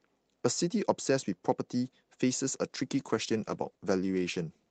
a city obsessed with property faces a tricky question about valuation